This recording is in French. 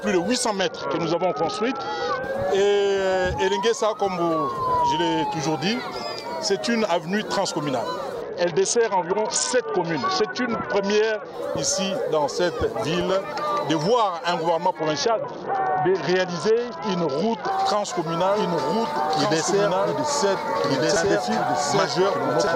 plus de 800 mètres que nous avons construite. Et euh, Elenguessa, comme vous, je l'ai toujours dit, c'est une avenue transcommunale. Elle dessert environ 7 communes. C'est une première ici dans cette ville de voir un gouvernement provincial de réaliser une route transcommunale qui dessert plus de 7 km. C'est un défi majeur pour notre